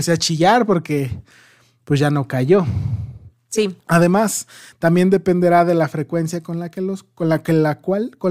a chillar porque pues ya no cayó. Sí. Además, también dependerá de la frecuencia con la que con la cual, con